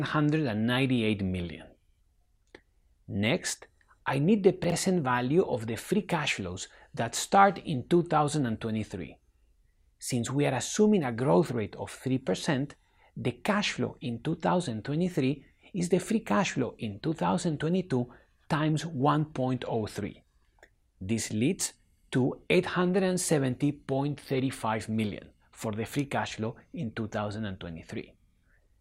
2,798 million. Next, I need the present value of the free cash flows that start in 2023. Since we are assuming a growth rate of 3%, the cash flow in 2023 is the free cash flow in 2022 times 1.03. This leads to 870.35 million for the free cash flow in 2023.